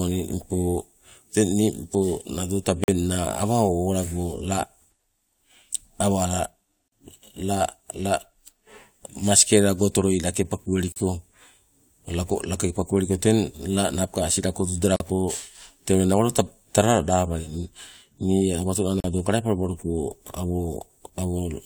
ning po, teng ningpo nado tabeng naa awa owalago la awa la la la- maskela go otoloi lake pakoweliko, lake pakuweliko teng la napo asilako tudalako tee ule nawalo talala lawai. Nii awato naa leepo kalapalabaluko awo- awo